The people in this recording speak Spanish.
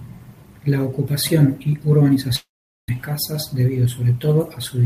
La ocupación y urbanización escasas debido sobre todo a su